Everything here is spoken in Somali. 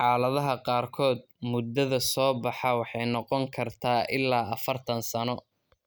Xaaladaha qaarkood, muddada soo-baxa waxay noqon kartaa ilaa afartaan sano.